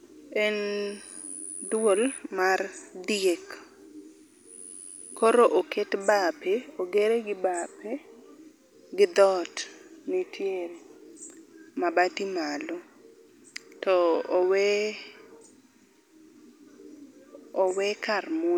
,en duol mar diek. Koro oket bape, ogere gi bape gi dhot nitiere mabati malo to owe , owe kar